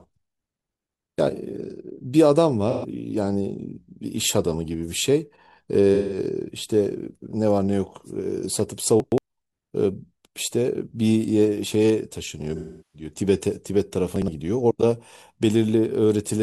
E, bir adam var yani bir iş adamı gibi bir şey. Ee, işte ne var ne yok e, satıp savup e, işte bir ye- şeye taşınıyor Tibet'e Tibet tarafına gidiyor. Orada belirli öğretileri